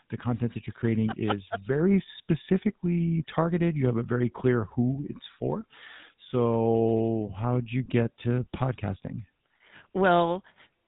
The content that you're creating is very specifically targeted. You have a very clear who it's for. So, how'd you get to podcasting? Well,